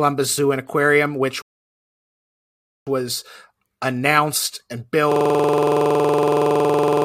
Columbus Zoo and Aquarium, which was announced and built